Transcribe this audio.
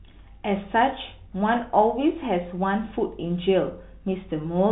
as such one always has one foot in jail Mister Mueller